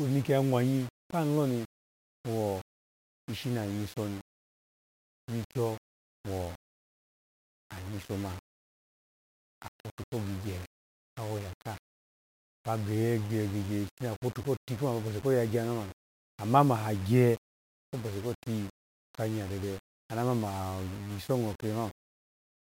niki ya malanyi kpanu lon wo ishi na nyiso aha kulotu ko gigya a kpa woya aka ha aba ka ha gye gye gye ko tiyi kanya, ama mo ha gye ko bose ko tiyi kanya dede kede anamo aha wis an go kito,